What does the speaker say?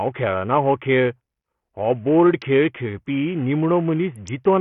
खेळना हो खेळ . हो बोर्ड खेळ खेळ खेळपी निमणो मनीस जितो